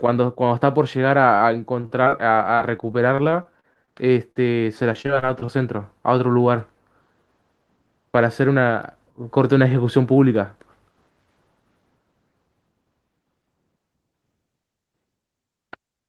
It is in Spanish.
cuando, cuando está por llegar a, a encontrar, a, a recuperarla, este, se la llevan a otro centro, a otro lugar, para hacer una corte, una ejecución pública.